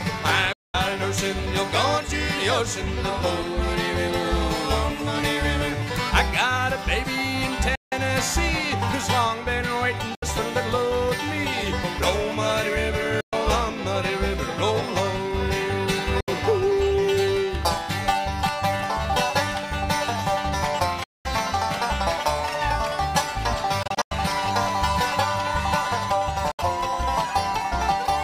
the ocean, the Booney River, River. I got a baby in Tennessee who's long been waiting just a little old me. river.